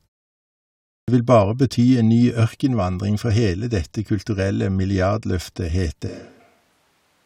vil bare bety en ny ørkenvandring for hele dette kulturelle milliardløftet, het det.